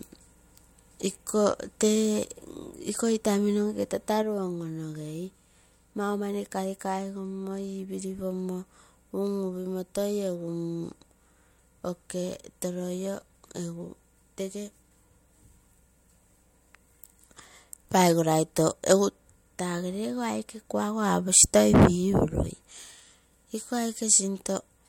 Ikoo tee ikoo itamino nke tataru on onogei mau mani kaikai gommoi ipiri pomoo un unpime toi eguu oke toroio egu tege paigoraito egu tagere ogo oke kuago aposi toi pigurui iko aike sintoo.